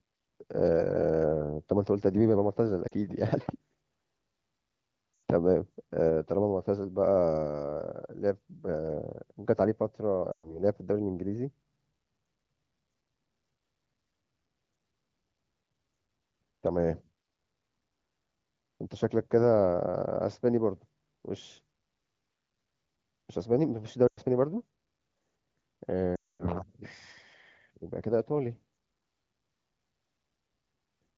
آه... طب ما انت قلت قديم يبقى معتزل اكيد يعني تمام آه... طالما معتزل بقى لعب آه... جت عليه فترة لعب في الدوري الانجليزي تمام انت شكلك كده اسباني برضو مش مش اسباني مفيش دوري اسباني برضو آه... يبقى كده ايطالي